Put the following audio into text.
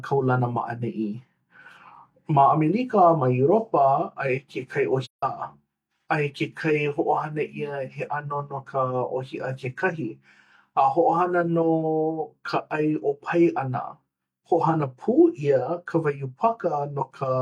kaulana ma ʻaneʻi no ʻamelika me europa, aia ke kai ʻōhiʻa aia ke kai hoʻohana ʻia he ʻano no ka ʻōhiʻa kekahi a hoʻohana no ka ʻai ʻōpae ʻana. Hoʻohana pū ʻia ka waiū paka no ka